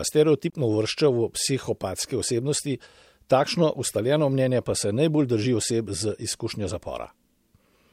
stereotipno uvršča v psihopatske osebnosti, takšno, ustaljeno mnenje pa se najbolj drži oseb z izkušnjo zapora.